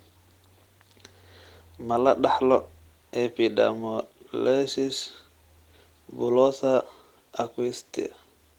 Ma la dhaxlo epidermolysis bullosa acquisita?